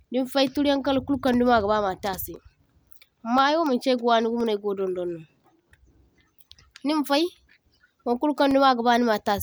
diŋ fai turyan kala kulu kaŋ dumo aga ba ma tase, amma aiwo manchi ai ga wani gumono ai go dondoŋno, nim fai wanka dumo agaba nima tase